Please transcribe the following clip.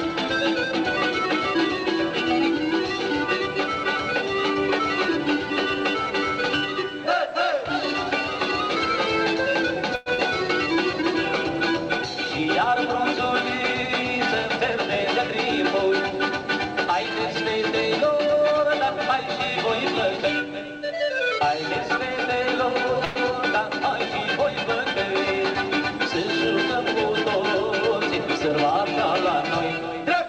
Dar frunzuliță verde de tripuri, Ai desfetelor, dar mai și voi plăcăi. Ai desfetelor, dar mai și voi plăcăi. Să jucăm cu toții, sărbaca la noi.